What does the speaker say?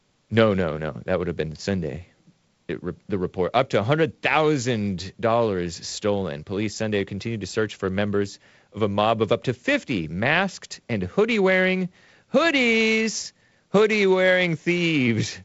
No, no, no. That would have been Sunday. Re- the report up to $100,000 stolen. Police Sunday continued to search for members of a mob of up to 50 masked and hoodie wearing hoodies, hoodie wearing thieves